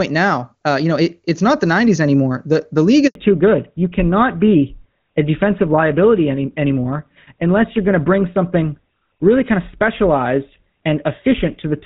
now. Uh, you know, it, it's not the '90s anymore. the The league too good. You cannot be a defensive liability any, anymore unless you're going to bring something really kind of specialized and efficient to the